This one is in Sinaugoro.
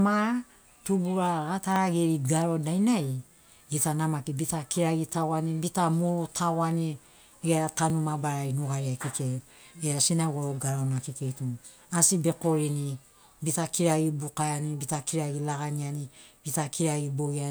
tamara tubura gatara geri garo dainai gitana maki bita kirari tagoani bita muru tagoani gera tanu mabarari nugariai kekei gera sinaugoro garona kekei tu moga asi bekorini bita kirari bukaiani bita kirari laganiani bita kirari bogiani